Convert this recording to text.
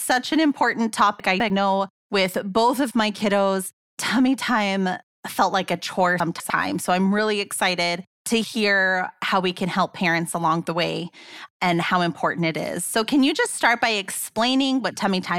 such an important topic. I know with both of my kiddos, tummy time felt like a chore sometimes. So I'm really excited to hear how we can help parents along the way and how important it is. So, can you just start by explaining what tummy time